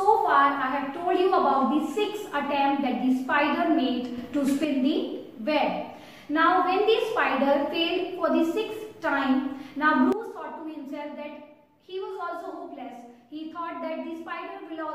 So far I have told you about the sixth attempt that the spider made to spin the web. Now when the spider failed for the sixth time, now Bruce thought to himself that he was also hopeless. He thought that the spider will